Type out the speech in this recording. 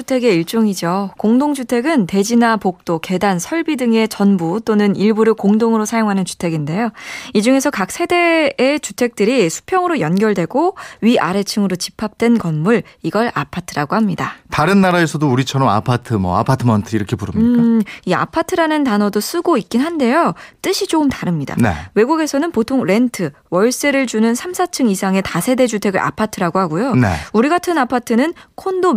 일종이죠. 공동주택은 대지나 복도, 계단, 설비 등 등의 전부 또는 일부를 공동으로 사용하는 주택인데요. 이 중에서 각 세대의 주택들이 수평으로 연결되고 위아래층으로 집합된 건물 이걸 아파트라고 합니다. 다른 나라에서도 우리처럼 아파트 뭐 아파트먼트 이렇게 부릅니까? 음, 이 아파트라는 단어도 쓰고 있긴 한데요. 뜻이 조금 다릅니다. 네. 외국에서는 보통 렌트 월세를 주는 3, 4층 이상의 다세대 주택을 아파트라고 하고요. 네. 우리 같은 아파트는